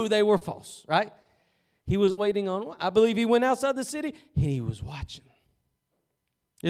they were false, right? He was waiting on, I believe he went outside the city and he was watching.